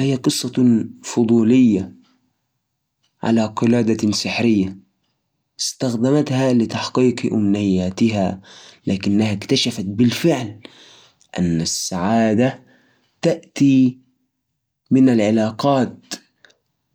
فضولية على قلادة سحرية في زاوية قديمة بالبيت. أول ما لمستها، بدأت تشوف الدنيا بشكل مختلف، تسمع أصوات البشر وتفهم كلامهم. قررت تجول في الحارة، تتعرف على أسرار أهلها. لكن كل ما اكتشفت سر، كانت القلادة تتوهج وتنبهها أن الفضول